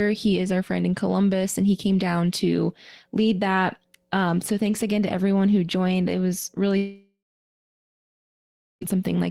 He is our friend in Columbus and he came down to lead that. Um, so, thanks again to everyone who joined. It was really something like